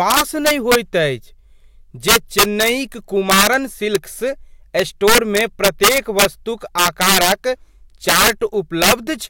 विश्वास नहि होइत अछि जे चेन्नईक कुमारन सिल्क्स स्टोरमे प्रत्येक वस्तुक आकारक चार्ट उपलब्ध